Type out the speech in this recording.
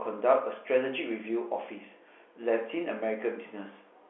conduct a strategy review of its Latin American business